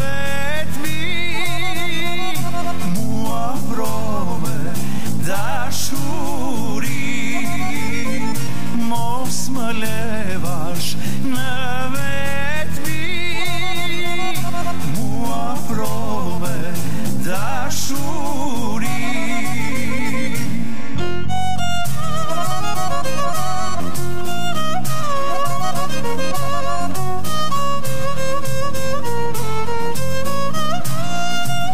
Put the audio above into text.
vetvi, mua prove dašu.